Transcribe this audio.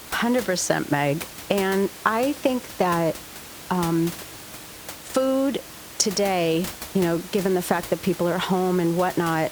100% Meg. And I think that um, food today, you know, given the fact that people are home and whatnot,